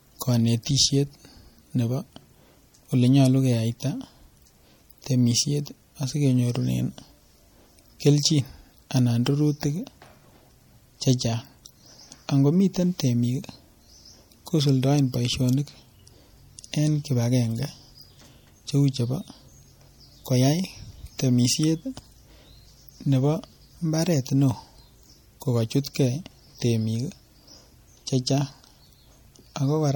konetishet nebo ole nyolu keyaita temisiet asikenyorunen kelchin anan rurutik chechang. Angomiten temik kosuldaen boisionik en kipagenge cheu chebo koyai temisiet nebo mbaret neo kogachutge temik che chang ago kora